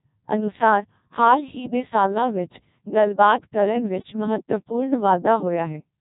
ਅਨੁਸਾਰ ਹਾਲ ਹੀ ਦੇ ਸਾਲਾਂ ਵਿੱਚ ਗੱਲਬਾਤ ਕਰਨ ਵਿੱਚ ਮਹੱਤਵਪੂਰਨ ਵਾਧਾ ਹੋਇਆ ਹੈ।